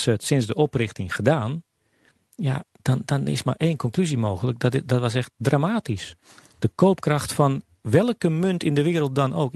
ze het sinds de oprichting gedaan, ja, dan, dan is maar één conclusie mogelijk. Dat, dat was echt dramatisch. De koopkracht van welke munt in de wereld dan ook